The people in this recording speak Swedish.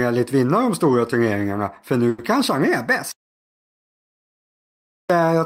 vinna de stora turneringarna, för nu kanske han är bäst. det är att